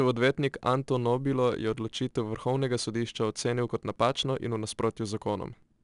odvetnik Anto Nobilo je odločitev vrhovnega sodišča ocenil kot napačno in v nasprotju z zakonom.